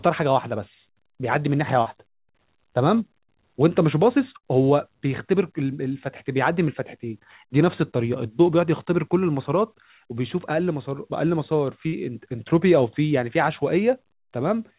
حاجه واحده بس بيعدي من ناحيه واحده تمام وانت مش باصص هو بيختبر ال- الفتحتين بيعدي من الفتحتين دي نفس الطريقه الضوء بيقعد يختبر كل المسارات وبيشوف اقل مسار اقل مسار فيه انت- انتروبي او فيه يعني فيه عشوائيه تمام